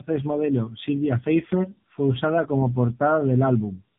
modelo Sílvia Pfeifer fue usada como portada del álbum.